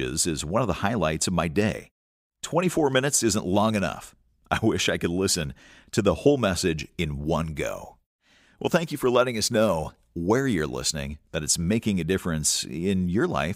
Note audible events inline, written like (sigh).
is one of the highlights of my day. 24 minutes isn't long enough. I (laughs) wish I could listen to the whole message in one go. Well, thank you for letting us know where you're listening, that it's making a difference in your life